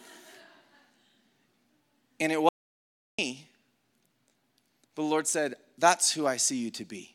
and it me, but the Lord said, That's who I see you to be.